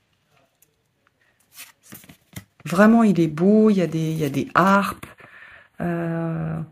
Vraiment, il est beau, il y a des, il des harpes. Euh,